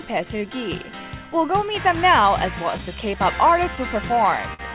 Bae Gi. We'll go meet them now, as well as the K pop artists who performed.